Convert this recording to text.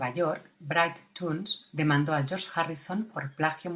York, Bright Tunes, demandó a George Harrison por plagio